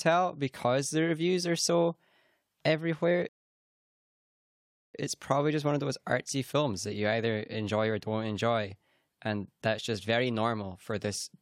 tell, because the reviews are so everywhere, it's probably just one of those artsy films that you either enjoy or don't enjoy, and that's just very normal for this